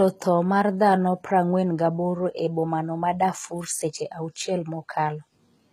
tho mar dhano 48 e bomano ma Darfur seche auchiel mokalo